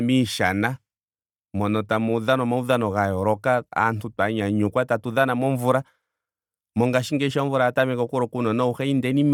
miishana. mono tamu dhana omaudhano ga yooloka. aantu twa nyanyukwa tatu dhana momvula. Mongaashingeyi shampa omvula ya tameke oku loka. uunona amuhe indeni